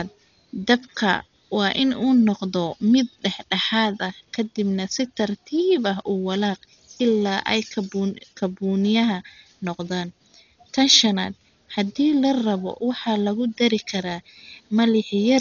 dabka waa in uu noqdo mid dhex dhexaad ah ka dibna si tartiib ah u walaac ilaa ay kabuun kabuuniyaha noqdaan. Tan shanaad, haddii la rabo waxaa lagu dari karaa malixiyar